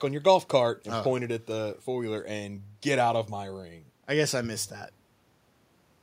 on your golf cart and oh. pointed at the four wheeler and get out of my ring. I guess I missed that.